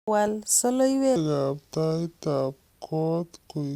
Wal soloiwatab tait ab kot koek